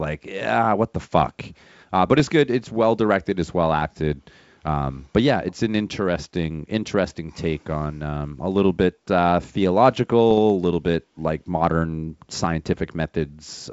like, yeah, what the fuck. Uh, but it's good. It's well directed. It's well acted. Um, but yeah, it's an interesting, interesting take on um, a little bit uh, theological, a little bit like modern scientific methods